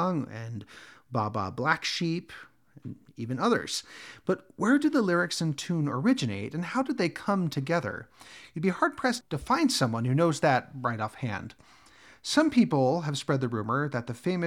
and Baa Black Sheep, and even others. But where did the lyrics and tune originate, and how did they come together? You'd be hard pressed to find someone who knows that right offhand. Some people have spread the rumor that the famous